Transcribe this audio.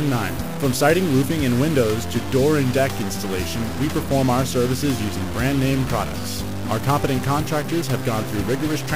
2009. From siding, roofing, and windows to door and deck installation, we perform our services using brand name products. Our competent contractors have gone through rigorous